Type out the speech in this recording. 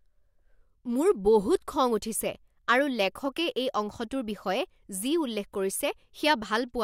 মোৰ বহুত খং উঠিছে আৰু লেখকে এই অংশটোৰ বিষয়ে যি উল্লেখ কৰিছে সেয়া ভাল পোৱা